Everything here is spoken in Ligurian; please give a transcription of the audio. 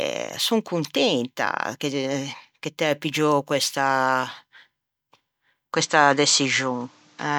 son contenta che t'æ piggiou questa deçixon, e